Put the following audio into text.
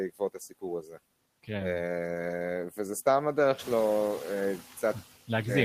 בעקבות הסיפור הזה. כן. אה, וזה סתם הדרך שלו קצת... להגזים.